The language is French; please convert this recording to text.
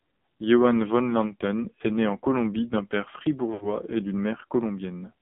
Johan Vonlanthen est né en Colombie d'un père fribourgeois et d'une mère colombienne.